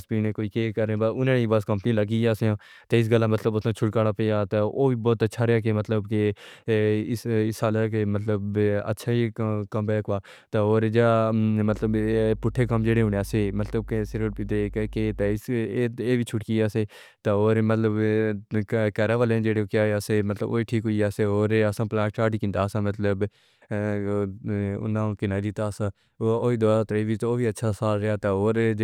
پینے کو کہہ کر انہوں نے بس کمپنی لگی ہوئی تھی، اس کا مطلب چھٹکارا پایا تو وہ بھی بہت اچھا رہا۔ اس سال اچھا بیک ہوا تو پھر پٹھے کام جیسے ہونے سے چھٹکیاں تھے۔ گانا والے نے جڑیا سی ٹھیک ہوئی ہے اور اپنا شادی کیتا ہے، انہوں نے کناری تھا تو وہ بھی اچھا سال رہا۔